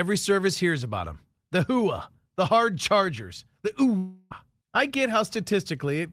every service hears about them. The hooah, the hard chargers, the oohrah. I get how statistically it